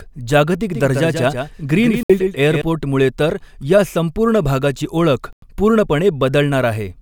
जागतिक दर्जाच्या greenfield airport मुळे तर या संपूर्ण भागाची ओळख पूर्णपणे बदलणार आहे.